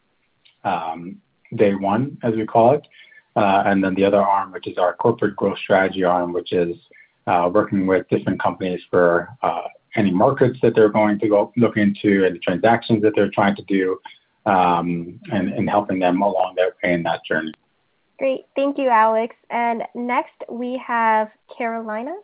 um, day one, as we call it. Uh, and then the other arm, which is our corporate growth strategy arm, which is uh, working with different companies for uh, any markets that they're going to go look into and the transactions that they're trying to do um, and, and helping them along that way in that journey. Great, thank you, Alex. And next we have Carolina.